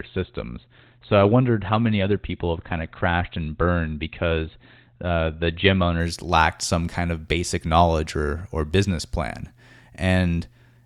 systems. So I wondered how many other people have kind of crashed and burned because uh, the gym owners lacked some kind of basic knowledge or or business plan. And